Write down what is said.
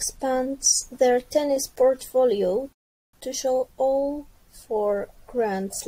expands their tennis portfolio to show all four Grand